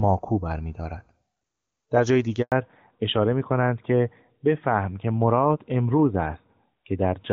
ماکو برمیدارد در جای دیگر اشاره می کنند که بفهم که مراد امروز است که در